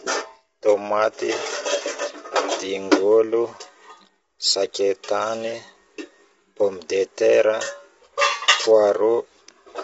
tômaty, dingôlo, sakaitany, pomme de terre, poireau